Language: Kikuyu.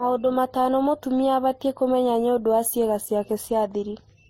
Maũndũ matano mũtumia abatie kũmenya nĩũndũ wa ciĩga ciake cia thiri